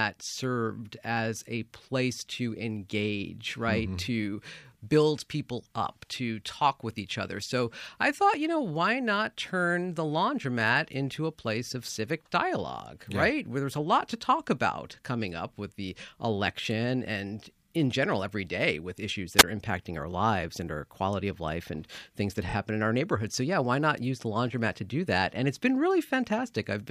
served as a place to engage, right? Mm-hmm. To build people up, to talk with each other. So I thought, you know, why not turn the laundromat into a place of civic dialogue, yeah. right? Where there's a lot to talk about coming up with the election and in general every day with issues that are impacting our lives and our quality of life and things that happen in our neighborhood. So, yeah, why not use the laundromat to do that? And it's been really fantastic. I've